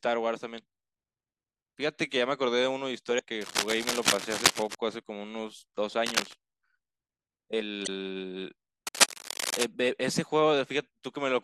Star Wars también. Fíjate que ya me acordé de una historia que jugué y me lo pasé hace poco, hace como unos dos años. El, e- e- ese juego, de- fíjate tú que me lo